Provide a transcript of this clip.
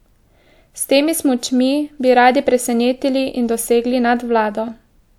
S temi smučmi bi radi presenetili in dosegli nadvlado.